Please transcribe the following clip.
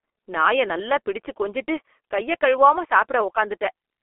நாய நல்லா பிடிச்சி கொஞ்சிட்டு, கைய கழுவாம சாப்ட உக்காந்துட்ட...